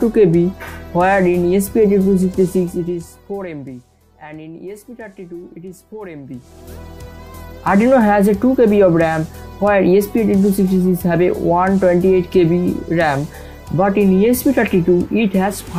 32KB, where in ESP8266 it is 4MB, and in ESP32 it is 4MB. Arduino has a 2 KB of RAM while ESP8266 have a 128 KB RAM but in ESP32 it has